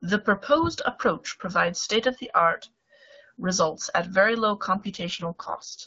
The proposed approach provides state-of-the-art results at very low computational cost.